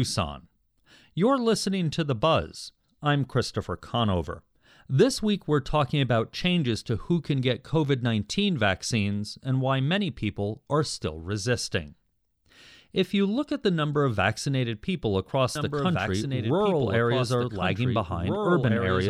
Tucson. You're listening to The Buzz. I'm Christopher Conover. This week, we're talking about changes to who can get COVID 19 vaccines and why many people are still resisting. If you look at the number of vaccinated people across the country, rural areas are lagging behind urban areas